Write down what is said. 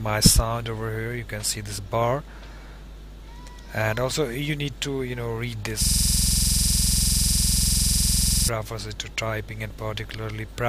my sound over here you can see this bar and also you need to you know read this prefers it to typing and particularly